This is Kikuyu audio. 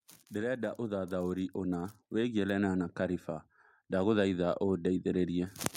ndĩreda ũthathaũri ũna wĩigie lenana Kariba ndagũthaĩtha ũndeĩthĩrĩrĩe